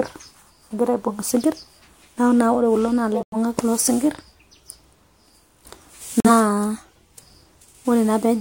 egira aibung' isinkirr neeku naa ore kulo naa ilaibung'ak loosinkirr. Naa ore naa